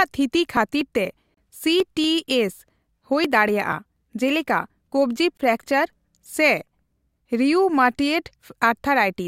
ᱛᱷᱤᱛᱤ ᱠᱷᱟᱛᱤᱨ ᱛᱮ C T S ᱦᱳᱭ ᱫᱟᱲᱮᱹᱭᱟᱜᱼᱟ ᱡᱮᱞᱮᱠᱟ ᱠᱚᱵᱽᱡᱤ ᱯᱷᱨᱮᱠᱪᱟᱨ ᱥᱮ ᱨᱤᱭᱩᱢᱟᱴᱭᱮᱰ ᱟᱛᱷᱨᱟᱭᱴᱤᱥ